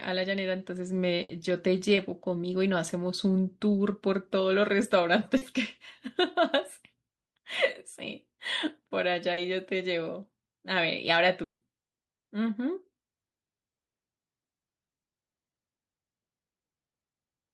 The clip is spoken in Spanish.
a la llanera, entonces me, yo te llevo conmigo y nos hacemos un tour por todos los restaurantes que sí, por allá y yo te llevo. A ver, y ahora tú. Ujú.